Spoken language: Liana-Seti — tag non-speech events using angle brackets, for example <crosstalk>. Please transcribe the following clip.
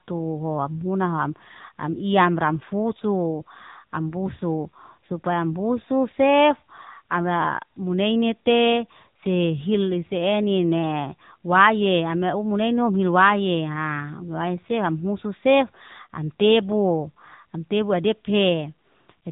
hoa amhuna ham am iyam ram futsuu am busuk suapaya am bususef amra munainite sehili se enine. Waye ama umu neino bil waye <hesitation> se ham hususef am tebu. Am tebu am dephe.